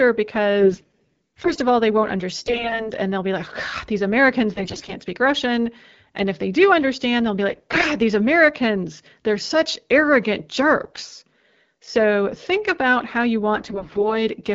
because, first of all, they won't understand and they'll be like, "God, these Americans, they just can't speak Russian. And if they do understand, they'll be like, God, these Americans, they're such arrogant jerks. So think about how you want to avoid